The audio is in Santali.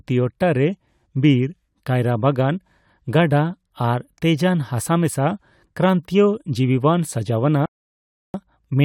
ᱢᱚᱛᱤᱭᱚᱴᱴᱟ ᱨᱮ ᱵᱤᱨ, ᱠᱟᱭᱨᱟ ᱵᱟᱜᱟᱱ, ᱜᱟᱰᱟ ᱟᱨ ᱛᱮᱡᱟᱱ ᱦᱟᱥᱟ ᱢᱮᱥᱟ ᱠᱨᱟᱱᱛᱤᱭᱚ ᱡᱤᱣᱤᱣᱟᱱ ᱥᱟᱡᱟᱣᱱᱟ